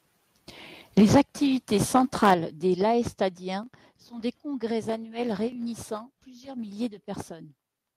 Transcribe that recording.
Les activités centrales des Laestadiens sont des congrès annuels réunissant plusieurs milliers de personnes.